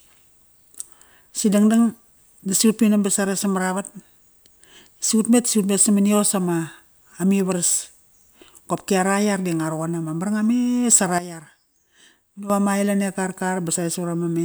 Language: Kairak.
si dangdang natk si ut vinam ba sare samaravat. Si ut met, si ut met samani os ama, amivaras. Qopki ara iar di nga roqona, ma maringa mes ara iar. Navama island e Karkar ba sare savrama